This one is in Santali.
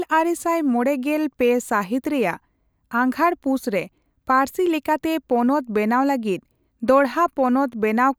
ᱜᱮᱞᱟᱨᱮᱥᱟᱭ ᱢᱚᱲᱮᱜᱮᱞ ᱯᱮ ᱥᱟᱹᱦᱤᱛ ᱨᱮᱭᱟᱜ ᱟᱜᱷᱟᱲᱼᱯᱩᱥ ᱨᱮ, ᱯᱟᱹᱨᱥᱤ ᱞᱮᱠᱟᱛᱮ ᱯᱚᱱᱚᱛ ᱵᱮᱱᱟᱣ ᱞᱟᱹᱜᱤᱫ ᱫᱚᱲᱦᱟ ᱯᱚᱱᱚᱛ ᱵᱮᱱᱟᱣ